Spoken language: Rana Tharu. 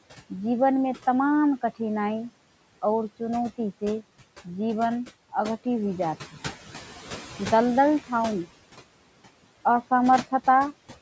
जीवनमे तमान कठिनाइ और चुनौतीसे जीवन अघठी हुइजात हए । दलदल ठाउँ असमर्थता